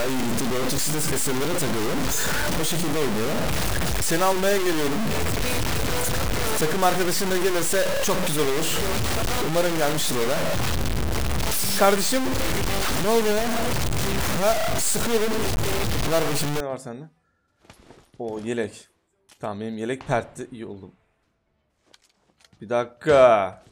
iyi gitti. 4x'i de eserlere takalım. O şekilde oynayalım. Seni almaya geliyorum. Takım arkadaşın da gelirse çok güzel olur. Umarım gelmiştir o da. Kardeşim ne oldu ya? Ha sıkıyordun. Ver bakayım ne var sende. O yelek. Tamam benim yelek pertti. iyi oldum. Bir dakika.